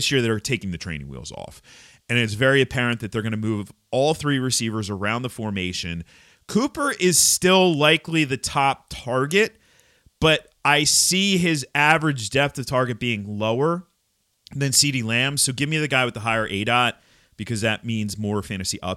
year, they're taking the training wheels off, and it's very apparent that they're going to move all three receivers around the formation. Cooper is still likely the top target, but I see his average depth of target being lower than CeeDee Lamb. So give me the guy with the higher A dot because that means more fantasy